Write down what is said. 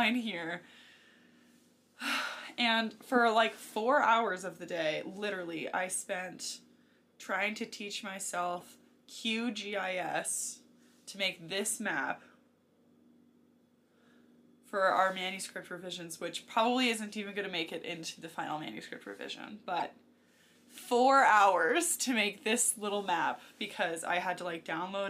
wine here. And for like four hours of the day, literally, I spent trying to teach myself QGIS to make this map for our manuscript revisions, which probably isn't even going to make it into the final manuscript revision, but four hours to make this little map because I had to like download